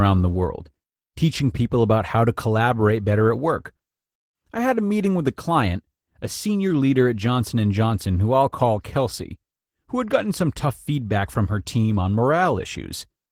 around the world, teaching people about how to collaborate better at work. I had a meeting with a client, a senior leader at Johnson & Johnson who I'll call Kelsey, who had gotten some tough feedback from her team on morale issues.